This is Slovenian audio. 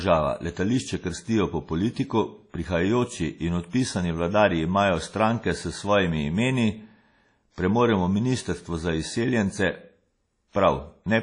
država, letališče krstijo po politiku, prihajajoči in odpisani vladarji imajo stranke s svojimi imeni, premoremo ministrstvo za izseljence, prav, ne